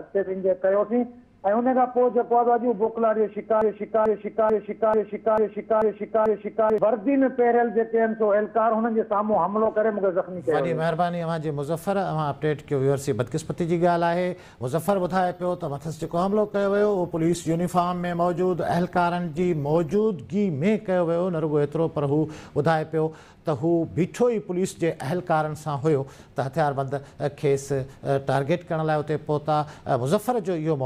station જે કયો થી અને ઉને કા પો જે કો આજો બોકલારી શિકાર वर्दी में पहिरियल जेके आहिनि सो एहलकार हुननि जे साम्हूं हमिलो ज़ख़्मी कयो वॾी महिरबानी अव्हां अपडेट कयो व्यूअर्स जी बदकिस्मती जी ॻाल्हि आहे मुज़फ़र ॿुधाए पियो त मथसि जेको हमिलो कयो वियो पुलिस यूनिफॉर्म में मौजूद अहलकारनि की मौजूदगी में कयो न रुगो एतिरो पर हू ॿुधाए पियो बीठो ही पुलिस के अहलकार सां हुयो त हथियारबंद खेसि टारगेट करण मुजफ्फर उते पहुता जो इहो